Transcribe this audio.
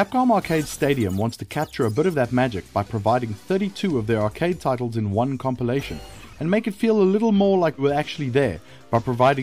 Capcom Arcade Stadium wants to capture a bit of that magic by providing 32 of their arcade titles in one compilation and make it feel a little more like we're actually there by providing